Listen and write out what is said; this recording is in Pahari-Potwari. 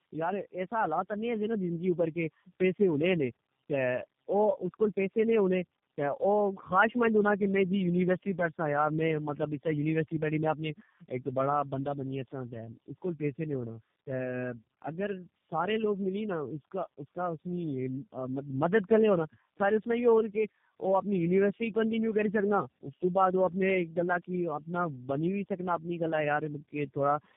یار ایسا خالات آنے سی نا ذندگی اپر کہ پیسے ہونے نے تہ اس کول پیسے نی ہونے تہ او خوائش مند ہونا کہ میں یونیورسٹی پڑسا یا میں یونیورسٹی بینی میں آپنی اک بڑا بندا بنی گچھا اس کول پیسا نی ہونا تہ اگر سارے لوگ ملی نا اسکا اسنی مدد کرنے او نا فر اسنا یہ ہول کہ او اپنی یونیورسٹی کنٹینیو کری سکنا ,استو بعد او اپنے اک گلہ کی اپنا بنی وی سکنا کہ اپنی گلہ کہ یار تھوڑا